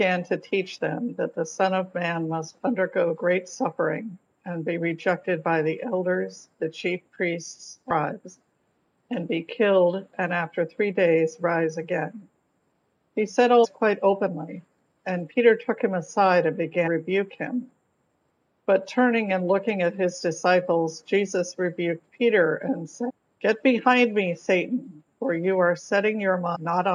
began to teach them that the Son of Man must undergo great suffering and be rejected by the elders, the chief priests, scribes, and be killed, and after three days rise again. He said all quite openly, and Peter took him aside and began rebuke him. But turning and looking at his disciples, Jesus rebuked Peter and said, Get behind me, Satan, for you are setting your mind not